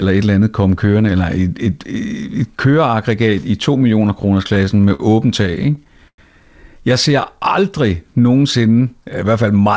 eller et eller andet kom kørende, eller et, et, et, et køreaggregat i 2 millioner kroners klassen med åbent tag. Ikke? Jeg ser aldrig nogensinde, i hvert fald meget